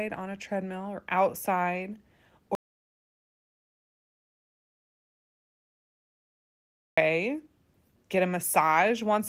on a treadmill or outside, or pray, get a massage once